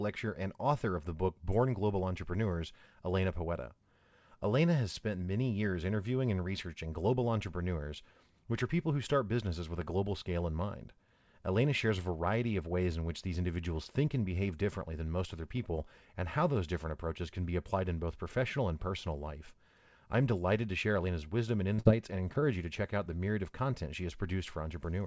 lecturer, and author of the book Born Global Entrepreneurs, Elena Paweta. Elena has spent many years interviewing and researching global entrepreneurs, which are people who start businesses with a global scale in mind. Elena shares a variety of ways in which these individuals think and behave differently than most other people, and how those different approaches can be applied in both professional and personal life. I'm delighted to share Elena's wisdom and insights and encourage you to check out the myriad of content she has produced for entrepreneurs.